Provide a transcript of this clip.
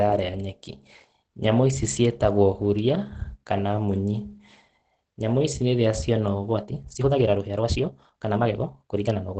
irarĩa nyeki. Nyamũ ici ciĩtagwo huria, kana mũnyi. Nyamũ ici rĩrĩa ciona ũgũati, cihũthagira rũhĩa rwacio, kana magego, kũringana na ũgwati